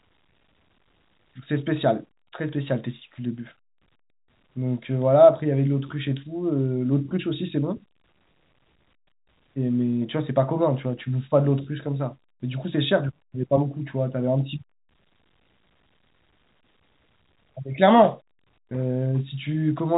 C'est spécial, très spécial, testicules de buffle. Donc euh, voilà, après il y avait de l'autruche et tout. Euh, l'autruche aussi, c'est bon. Et, mais tu vois, c'est pas commun, tu vois. Tu bouffes pas de l'autruche comme ça. Mais du coup, c'est cher, du coup, t'avais pas beaucoup, tu vois. T'avais un petit. Mais clairement, euh, si tu commences